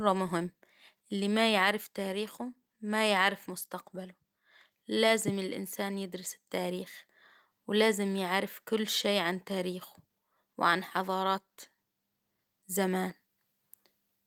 مهم، اللي ما يعرف تاريخه ما يعرف مستقبله، لازم الإنسان يدرس التاريخ، ولازم يعرف كل شي عن تاريخه، وعن حضارات زمان،